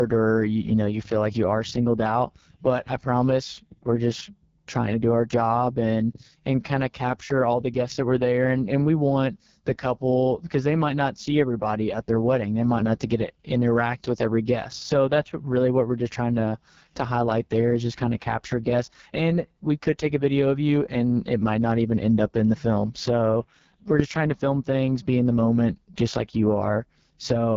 or, you, you know, you feel like you are singled out. But I promise we're just trying to do our job and and kind of capture all the guests that were there and and we want the couple because they might not see everybody at their wedding they might not to get it interact with every guest so that's really what we're just trying to to highlight there is just kind of capture guests and we could take a video of you and it might not even end up in the film so we're just trying to film things be in the moment just like you are so